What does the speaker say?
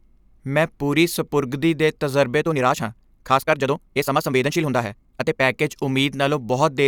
ਮੈਂ ਪੂਰੀ ਸਪੁਰਦਗੀ ਦੇ ਤਜ਼ਰਬੇ ਤੋਂ ਨਿਰਾਸ਼ ਹਾਂ, ਖ਼ਾਸਕਰ ਜਦੋਂ ਇਹ ਸਮਾਂ ਸੰਵੇਦਨਸ਼ੀਲ ਹੁੰਦਾ ਹੈ ਅਤੇ ਪੈਕੇਜ ਉਮੀਦ ਨਾਲੋਂ ਬਹੁਤ ਦੇਰ